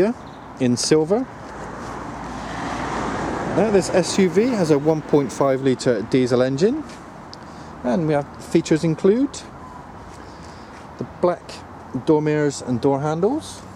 in silver. Now this SUV has a 1.5 litre diesel engine and we have features include the black door mirrors and door handles,